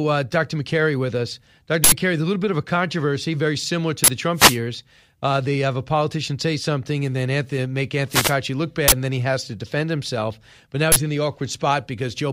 uh, Dr. Makary with us. Dr. Makary, a little bit of a controversy, very similar to the Trump years. Uh, they have a politician say something and then Anthony, make Anthony Fauci look bad, and then he has to defend himself. But now he's in the awkward spot because Joe